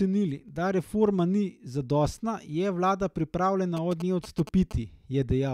ocenili, da reforma ni zadostna, je vlada pripravljena od nje odstopiti, je dejal.